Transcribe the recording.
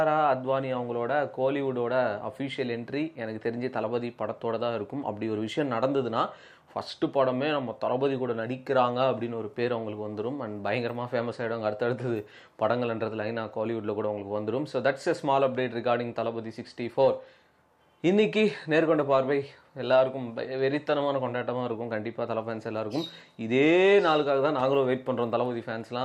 அத்வானி அவங்களோட கோலிவுடோட official entry எனக்கு தெரிஞ்சு தளபதி படத்தோடு தான் இருக்கும் அப்படி ஒரு விஷயம் நடந்ததுன்னா ஃபஸ்ட்டு படமே நம்ம தளபதி கூட நடிக்கிறாங்க அப்படின்னு ஒரு பேர் அவங்களுக்கு வந்துடும் அண்ட் பயங்கரமாக ஃபேமஸ் ஆகிடுவாங்க அடுத்தடுத்தது படங்கள்ன்றது நான் கோலிவுட்டில் கூட அவங்களுக்கு வந்துடும் so that's a small update regarding Thalapathy sixty four இன்றைக்கி நேர்கொண்ட பார்வை எல்லாருக்கும் வெறித்தனமான கொண்டாட்டமாக இருக்கும் கண்டிப்பாக தலை ஃபேன்ஸ் எல்லாருக்கும் இதே நாளுக்காக தான் நாங்களும் வெயிட் பண்ணுறோம் தளபதி ஃபேன்ஸ்லாம்